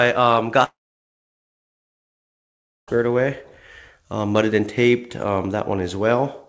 I um, got squared away. Um, mudded and taped, um, that one as well.